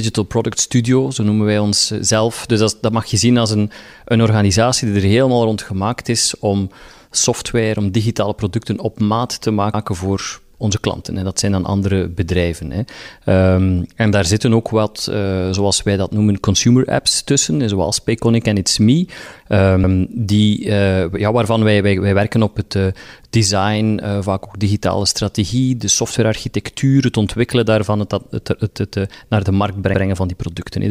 digital product studio, zo noemen wij ons eh, zelf. Dus dat, dat mag je zien als een, een organisatie die er helemaal rond gemaakt is om software, om digitale producten op maat te maken voor onze klanten. En dat zijn dan andere bedrijven. Hè. Ehm, en daar zitten ook wat, eh, zoals wij dat noemen, consumer apps tussen, zoals Payconic en It's Me, ehm, die, ja, waarvan wij, wij, werken op het design, eh, vaak ook digitale strategie, de softwarearchitectuur, het ontwikkelen daarvan, het, het, het, het, eh, naar de markt brengen van die producten. Dus